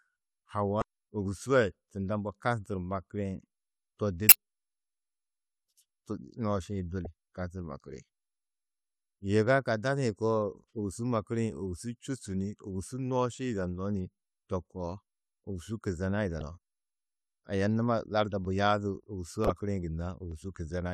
hawa ôwusu ai tunda mbo kasnduru makirĩ to di nooši-ĩ du kasturu makiri. Yiga kadadi-ĩ koo ôwusu makirĩ ôwusu čûsu ni ôwusu nooši yidannó ni to koo ôwusu kizena yidannó. Aya numa larda buya-ã du ôwusu makirĩ gunna ôwusu kizena